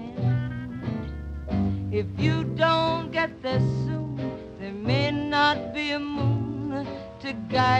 friend. If you don't get there soon, there may not be a moon to guide